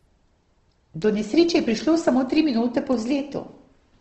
Do nesreče je prišlo samo tri minute po vzletu.